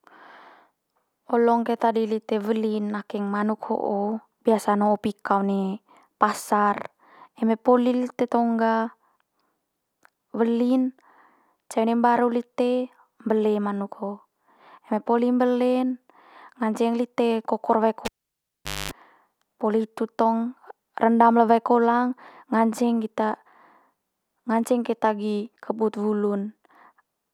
olong keta di lite weli nakeng manuk ho'o, biasa'n ho'o pika one pasar. Eme poli lite tong gah weli'n, cai one mbaru lite mbele manuk ho'o. Eme poli mbele'n nganceng lite kokor wae Poli hitu tong rendam le wae kolang nganceng nganceng keta gi kebut wulu'n,